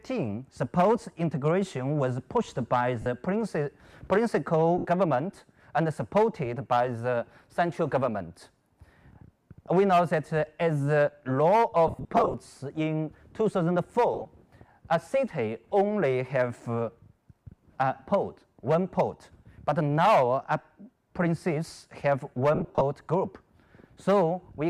the ports integration was pushed by the principal government and supported by the central government. We know that uh, as the law of ports in 2004, a city only have uh, a port, one port, but now a provinces have one port group. So we,